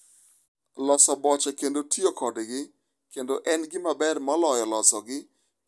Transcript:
Loso boche kendo tiyo kodgi kendo en gima ber moloyo losogi